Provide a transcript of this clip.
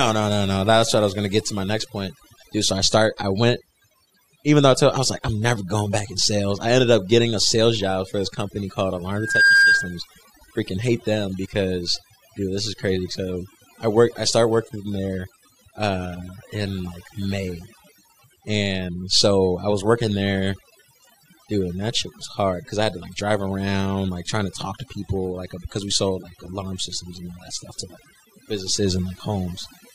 No, no, no, no. That's what I was gonna get to my next point. Dude, so I start I went even though I, told, I was like, I'm never going back in sales. I ended up getting a sales job for this company called Alarm Detection Systems. Freaking hate them because, dude, this is crazy. So I work, I started working there uh, in like May, and so I was working there, dude, and that shit was hard because I had to like drive around, like trying to talk to people, like because uh, we sold like alarm systems and all that stuff to like businesses and like homes,